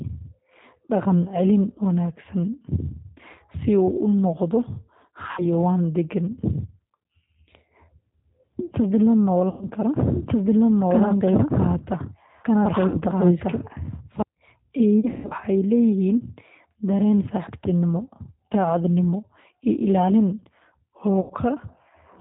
dhaqancelin wanaagsan si uu u noqdo xayawaan deggan, dad la noolaan kara, kana qayb qaata farxadda qoyska; eeyaha waxay leeyihiin dareen saaxiibtinimo, daacadnimo, iyo ilaalin oo ka